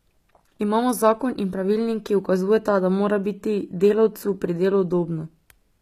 Imamo zakon in pravilnik, ki ukazujeta, da mora biti delavcu pri delu udobno.